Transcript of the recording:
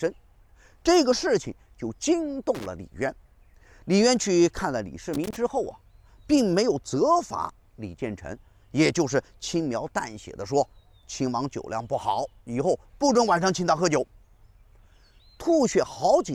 身，这个事情就惊动了李渊，李渊去看了李世民之后啊，并没有责罚李建成。也就是轻描淡写的说，亲王酒量不好，以后不准晚上请他喝酒。吐血好几